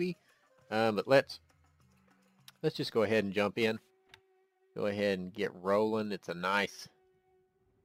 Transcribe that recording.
Uh, but let's let's just go ahead and jump in. Go ahead and get rolling. It's a nice